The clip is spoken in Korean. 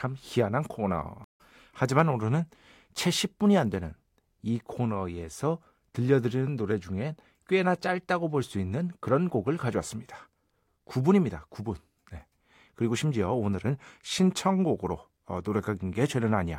참 희한한 코너. 하지만 오늘은 채 10분이 안 되는 이 코너에서 들려드리는 노래 중에 꽤나 짧다고 볼 수 있는 그런 곡을 가져왔습니다. 9분입니다. 9분. 네. 그리고 심지어 오늘은 신청곡으로 어, 노력한 게 죄는 아니야.